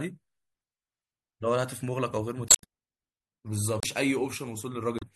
دي اللي هو الهاتف مغلق او غير متاح بالظبط مفيش اي اوبشن وصول للراجل ده